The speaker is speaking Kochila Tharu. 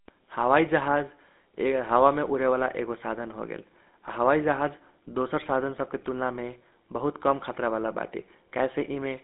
हावाईजाहाज हावामे उडेवाला एगो साधन होगेल । हावाईजाहाज दोसर साधन सबके तुल्नामे बहुत कम खत्रा वाला बाटे काहेसे इमे